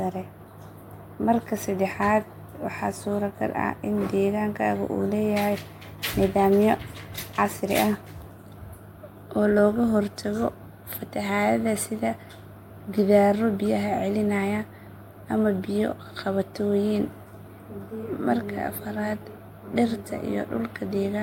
sare. Marka saddexaad, waxaa suuragal ah in deegaankaagu uu leeyahay nidaamyo casri ah oo looga hortago fatahaadaha sida gidaarro biyaha celinaya ama biyo qabatooyin. Marka afaraad, dhirta iyo dhulka